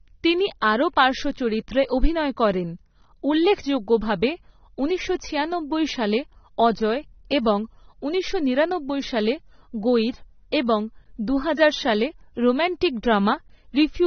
তিনি আরও পার্শ্ব চরিত্রে অভিনয় করেন, উল্লেখযোগ্যভাবে ঊনিশশো ছিয়ানব্বই সালে 'অজয়' এবং ঊনিশশো নিরানব্বই সালে 'গৈর' এবং দুহাজার সালে রোমান্টিক ড্রামা 'রিফিউজি'